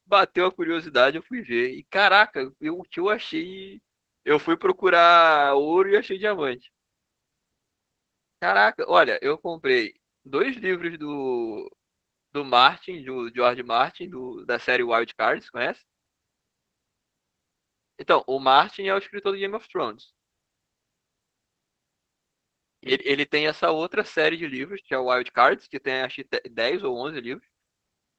bateu a curiosidade, eu fui ver. E caraca, eu, o que eu achei... Eu fui procurar ouro e achei diamante. Caraca, olha, eu comprei dois livros do, do Martin, do George Martin, do, da série Wild Cards, conhece? Então, o Martin é o escritor do Game of Thrones. Ele, ele tem essa outra série de livros, que é o Wild Cards, que tem acho que de- 10 ou 11 livros.